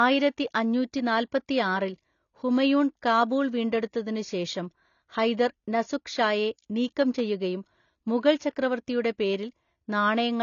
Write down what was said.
ആയിരത്തിഅഞ്ഞുറ്റിനാല്പത്തിആറിൽ ഹുമയൂൺ കാബൂൾ വീണ്ടെടുത്തതിനുശേഷം, ഹൈദർ നസുക്ക് ഷായെ നീക്കം ചെയ്യുകയും മുഗൾ ചക്രവർത്തിയുടെ പേരിൽ നാണയങ്ങൾ